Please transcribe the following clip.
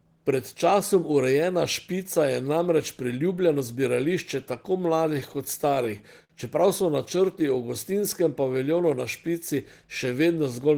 Pred časom urejena Špica je namreč priljubljeno zbirališče tako mladih kot starih, čeprav so načrti o gostinskem paviljonu na Špici še vedno zgolj